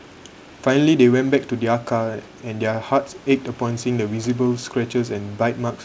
finally they went back to their car and their hearts ached upon seeing the visible scratches and bite marks